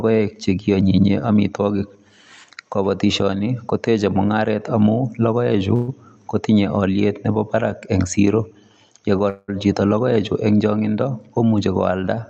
logoek che ki anyinyeen amitwagik kabatisyeet ni ko techei mungaret amuun logoek chuu kotingei aliet nebo Barak en siro yegol chitoo logoek chuu eng changing komuchei ko aldaa